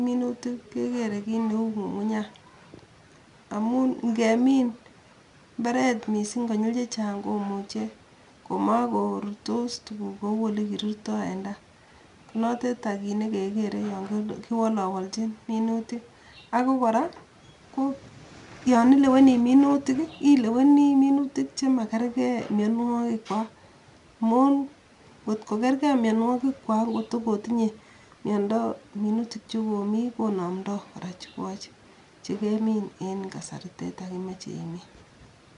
minutik kekere kit neu ngungunyat, amun ngemin mbaret mising konyil chechang komuche ko makorurtos tuguuk kou olekirurtoi en tai konoteta kit ne kekere yon kiwolowolchin minutik, ako kora ko yon ileweni minutik ileweni minutikik che makerkei mionwogikwak amun ngot kokerkei mionwogikwak ngot ko kotinye miondo minutik cho komi konomdo kora chikoche chegemin en kasariteet ak imoche imin.